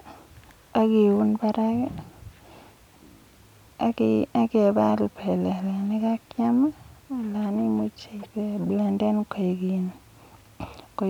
ak keun barak ak kebal kebelik ak kiam anan kimuch kechob